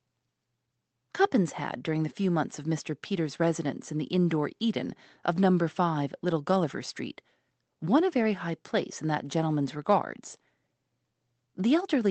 Cuppins had during the few months of Mr. Peters' residence in the indoor Eden of number 5 Little Gulliver Street, won a very high place in that gentleman's regards. The elderly